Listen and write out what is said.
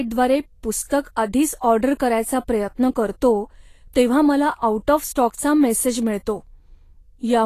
पुस्तक आधीच ऑर्डर करायचा प्रयत्न करतो, तेव्हा मला आउट ऑफ स्टॉकचा मेसेज मिळतो,